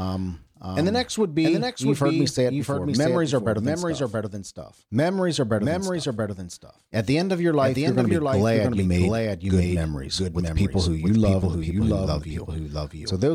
Um, and the next would be you've heard me say it before memories are better than stuff. Memories are better than stuff. At the end of your life, you're going to be glad you made good memories with the people who you love and the people who love you.